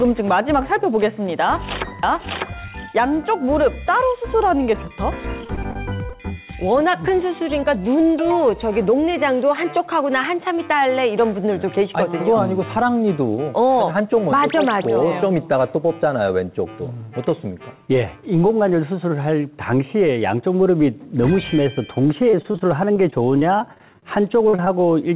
마지막 살펴보겠습니다. 양쪽 무릎 따로 수술하는 게 좋다? 워낙 큰수술인가 눈도 저기 녹내장도 한쪽 하고나 한참 있다 할래 이런 분들도 계시거든요. 아니, 그건 아니고 사랑니도 어. 한쪽 먼저 맞아, 뽑고 맞아. 좀 있다가 또 뽑잖아요 왼쪽도 어떻습니까? 예, 인공관절 수술을 할 당시에 양쪽 무릎이 너무 심해서 동시에 수술을 하는 게 좋으냐 한쪽을 하고